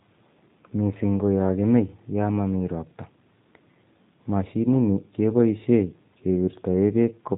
missing' ko ya kemei, ya mami ropta. Mashinini kepaishe kepirtae peek kopa